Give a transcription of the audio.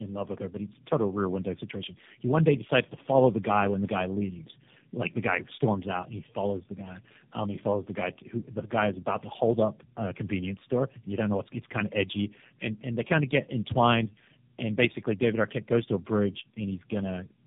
in love with her, but it's total rear window situation. He one day decides to follow the guy when the guy leaves, like the guy storms out, and he follows the guy. Um, he follows the guy to, who the guy is about to hold up a convenience store, and you don't know what's it's kind of edgy, and and they kind of get entwined, and basically David Arquette goes to a bridge and he's gonna